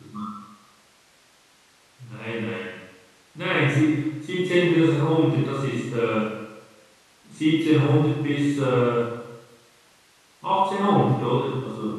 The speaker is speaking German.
Nein, nein. Nein, sie, 17. Jahrhundert, das ist äh, 1700 bis äh, 1800, oder? Also